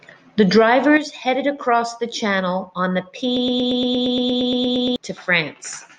The drivers headed across the Channel on the P to France.